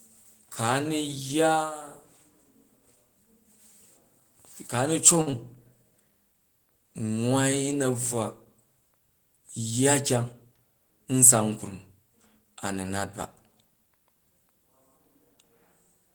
ku a nu yya kua nu cong u̱ nwwai u̱ na̱bvwa, u yya kyna n sang krum, a nu nat ba